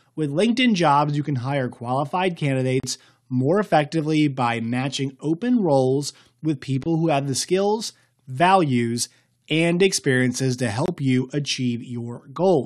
With LinkedIn Jobs, you can hire qualified candidates more effectively by matching open roles with people who have the skills, values, and experiences to help you achieve your goals.